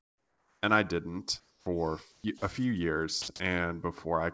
and I didn't for a few years. And before I